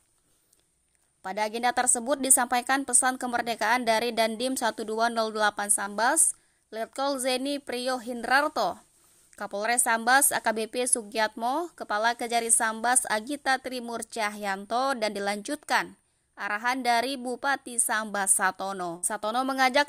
Pada agenda tersebut disampaikan pesan kemerdekaan dari Dandim 1208 Sambas, Letkol Zeni Priyo Hindrarto, Kapolres Sambas AKBP Sugiatmo, Kepala Kejari Sambas Agita Trimur Cahyanto, dan dilanjutkan – arahan dari Bupati Samba Satono. Satono mengajak